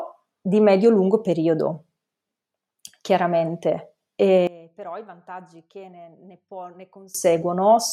di medio-lungo periodo, chiaramente, eh, però i vantaggi che ne, ne, può, ne conseguono